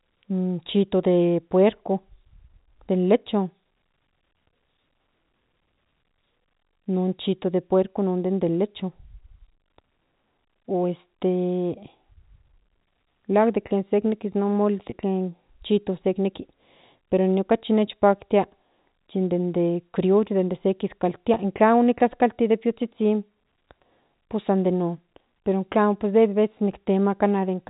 In chito de puerco non chito non den lechon o este melahuan de tlen se nekis de tlen chito se nekis pero ine kachi nikpaktia den de crioyo den se kiskaltia in tlamo kiskalti pues san yi non pero klamo aveces de